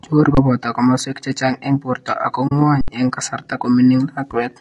Chukur koboto komaswek chechang' eng' borto ak ko nwoy eng' kasarta koming'iin lakwet.